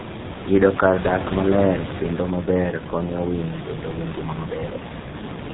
Yudo kar dak maler kendo maber konyo winy bedo gi ngima maber.